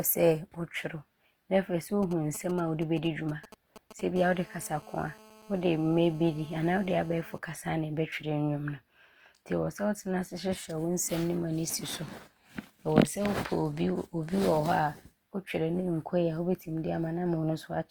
sɛ wotwerɛ. Ne afei so, nsɛm a wode bɛdi dwuma sɛ ebia wode kasakoa, wode mmɛ bi anaasɛ abɛɛfo kasa ne bɛtwerɛ nnwom no nti ɔwɔ sɛ wotena ase hyehyɛ wo nsɛm no ma ne sisi so. Ɔwɔ sɛ wopɛ bi wɔ hɔ a, wotwerɛ ne ɔnkɔ yie a wobɛtim de ama no ama ɔno so